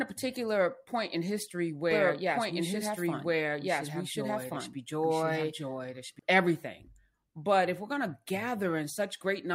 a particular point in history where, yes, we should have fun. We should have joy. There should be joy, everything. But if we're going to gather in such great